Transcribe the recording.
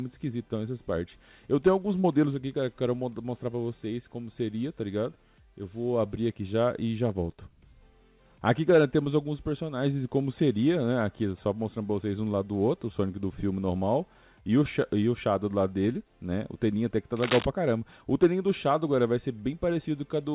muito esquisito então essas partes. Eu tenho alguns modelos aqui que eu quero mostrar pra vocês como seria, tá ligado? Eu vou abrir aqui já e já volto. Aqui, galera, temos alguns personagens e como seria, né? Aqui só mostrando pra vocês um lado do outro, o Sonic do filme normal e o, e o Shadow do lado dele, né? O Teninho até que tá legal pra caramba. O Teninho do Shadow, agora, vai ser bem parecido com